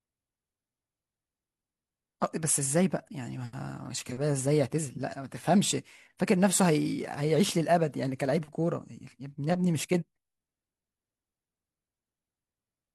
آه، بس ازاي بقى يعني ما مش كده ازاي يعتزل لا ما تفهمش فاكر نفسه هي... هيعيش للابد يعني كلاعب كوره يا ابني يا ابني مش كده